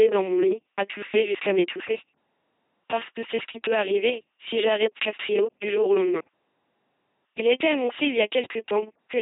dans mon lit à tousser jusqu'à m'étouffer. Parce que c'est ce qui peut arriver si j'arrête Captrio du jour au lendemain. Il a été annoncé il y a quelque temps que